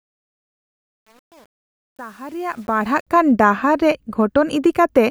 ᱨᱮᱱ ᱵᱟᱹᱥᱤᱱᱫᱟ ᱦᱚᱲᱠᱚ ᱥᱟᱦᱟᱨ ᱨᱮᱭᱟᱜ ᱵᱟᱲᱦᱟᱜ ᱠᱟᱱ ᱰᱟᱦᱟᱨ ᱨᱮᱡᱽ ᱜᱷᱚᱴᱚᱱ ᱤᱫᱤᱠᱟᱛᱮ